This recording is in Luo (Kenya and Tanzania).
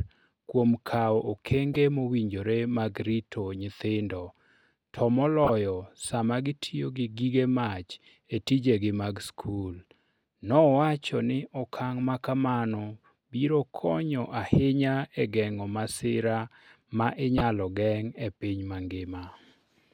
kuom kawo okenge mowinjore mag rito nyithindo to moloyo sama gitiyo gi gige mach e tijegi mag skul. Nowacho ni okang ' ma kamano biro konyo ahinya e geng'o masira ma inyalo geng ' e piny mangima.